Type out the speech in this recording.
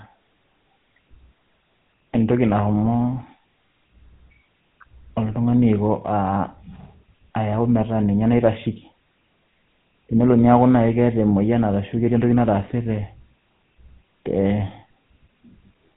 entoki nashomo oltung'ani aiko, ah ayau metaa ninye naitasheki. Enelo neeku nai keeta emoyian arashu ketii entoki nataase te